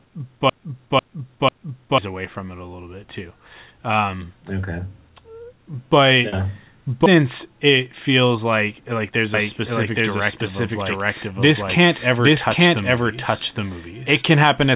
away from it a little bit too. Um, okay, but. Yeah resistance it feels like like there's a specific directive of like this can't ever touch the movies it can happen at